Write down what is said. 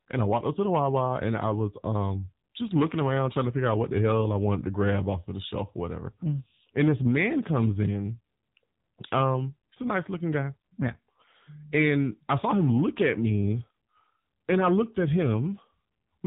And I walked up to the Wawa and I was um just looking around trying to figure out what the hell I wanted to grab off of the shelf or whatever. Mm. And this man comes in. Um, he's a nice looking guy. Yeah. And I saw him look at me, and I looked at him. We